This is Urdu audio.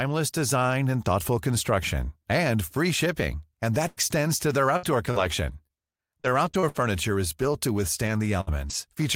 کلیکشن در آر ٹوئر furniture is built to withstand the elements